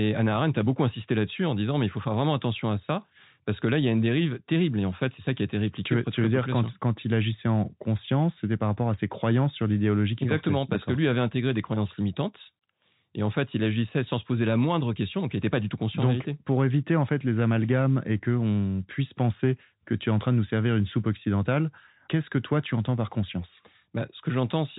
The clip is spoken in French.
Et Anna Arendt a beaucoup insisté là-dessus en disant, mais il faut faire vraiment attention à ça, parce que là, il y a une dérive terrible. Et en fait, c'est ça qui a été répliqué. Tu veux, dire, quand, il agissait en conscience, c'était par rapport à ses croyances sur l'idéologie Exactement, parce que lui avait intégré des croyances limitantes. Et en fait, il agissait sans se poser la moindre question, donc il n'était pas du tout conscient donc, en Pour éviter en fait les amalgames et qu'on puisse penser que tu es en train de nous servir une soupe occidentale, Qu'est-ce que toi tu entends par conscience bah, Ce que j'entends, si